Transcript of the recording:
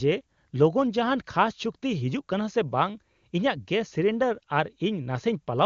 ᱡᱮ ᱞᱚᱜᱚᱱ ᱡᱟᱦᱟᱱ ᱠᱷᱟᱥ ᱪᱩᱠᱛᱤ ᱦᱤᱡᱩᱜ ᱠᱟᱱᱟ ᱥᱮ ᱵᱟᱝ ᱾ ᱤᱧᱟᱹᱜ ᱜᱮᱥ ᱥᱤᱞᱤᱱᱰᱟᱨ ᱟᱨ ᱤᱧ ᱱᱟᱥᱮᱧ ᱯᱟᱞᱟᱣ